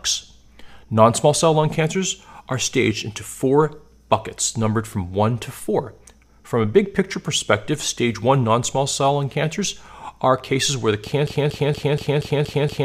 Non small cell lung cancers are staged into four buckets, numbered from one to four. From a big picture perspective, stage one non small cell lung cancers are cases where the cancer